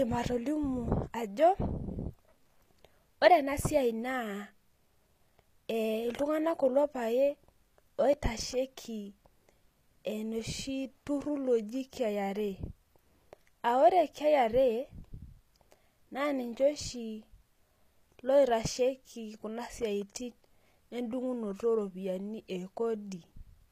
atolimu ajo, ore enasiai naa iltung'anak kulo pae oitasheki enoshi turrurr loji KRA. Ah ore KRA, na ninche oshi loitasheki kuna siaitin edung'unoto oropiyiani e kodi.